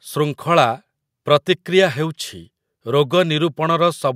ଶୃଙ୍ଖଳା ପ୍ରତିକ୍ରିୟା ହେଉଛି ରୋଗ ନିରୂପଣର